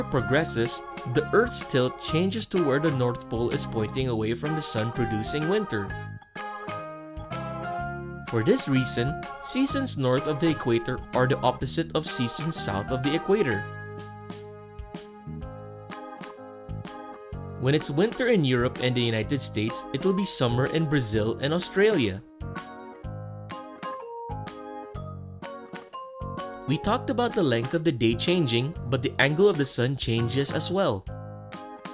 progresses, the Earth's tilt changes to where the North Pole is pointing away from the sun producing winter. For this reason, seasons north of the equator are the opposite of seasons south of the equator. When it's winter in Europe and the United States, it'll be summer in Brazil and Australia. We talked about the length of the day changing, but the angle of the sun changes as well.